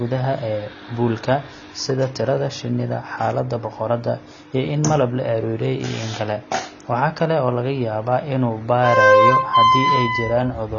gudaha ee buulka sida tirada shinnida, xaaladda boqoradda, iyo in malab la ururiyey iyo in kale. Waxa kale oo laga yaabaa inuu baarayo haddii ay jiraan cudurro